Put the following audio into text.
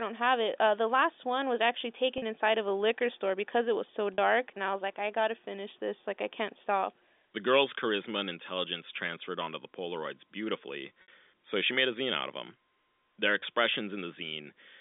don't have it. Uh, the last one was actually taken inside of a liquor store because it was so dark. And I was like, I gotta finish this. Like, I can't stop. The girl's charisma and intelligence transferred onto the Polaroids beautifully, so she made a zine out of them. Their expressions in the zine